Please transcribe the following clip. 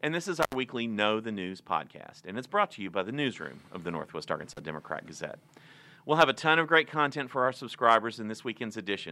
And this is our weekly Know the News podcast, and it's brought to you by the newsroom of the Northwest Arkansas Democrat Gazette. We'll have a ton of great content for our subscribers in this weekend's editions,